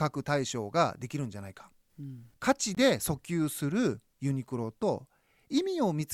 較対象ができるんじゃないか、うん、価値で訴求するユニクロと意味を見つ